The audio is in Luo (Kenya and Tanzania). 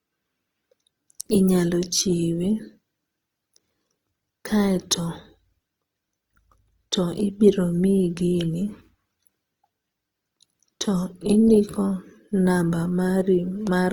Inyalo chiwe kaeto to ibiro miyi gini to indiko namba mari mar